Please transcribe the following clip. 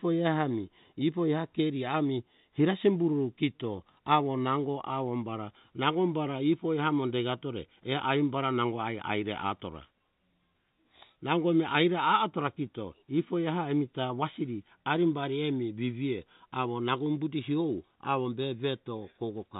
ifoi ehami ifoi eha keri ami era simbu rou kito awo nango awo ombara nango ombara ifoi amo degatore err aimbara nango ai ai re atora nango mi aire ah atora kito ifoi eha emita wasiri arimbari emi vivie awo nango umbuti fio awo be ve to kogo